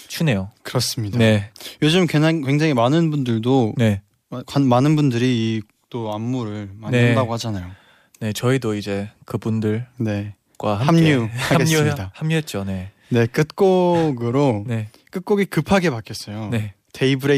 추네요. 그렇습니다. 네. 요즘 굉장히 많은 분들도 네. 많은 분들이 또 안무를 많이 네. 한다고 하잖아요. 네, 저희도 이제 그분들과 네. 합류하겠습니다. 합류, 합류했죠. 네. 네, 끝곡으로 네. 끝곡이 급하게 바뀌었어요. 네. 데이브레이크의